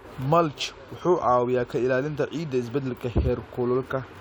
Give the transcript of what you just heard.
Mulch wuxuu caawiyaa ka ilaalinta ciidda isbeddelka heerkulka.